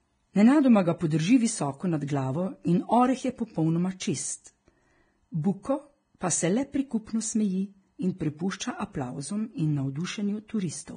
Nenadoma ga podrži visoko nad glavo in oreh je popolnoma čist, Buko pa se le prikupno smeji in prepušča aplavzom in navdušenju turistov.